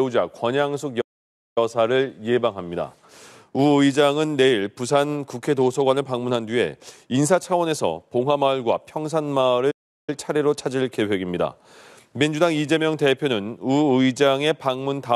배우자 권양숙 여사를 예방합니다. 우 의장은 내일 부산 국회 도서관을 방문한 뒤에 인사 차원에서 봉화마을과 평산마을을 차례로 찾을 계획입니다. 민주당 이재명 대표는 우 의장의 방문 다음